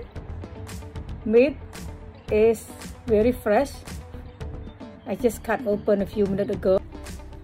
meat is very fresh I just cut open a few minutes ago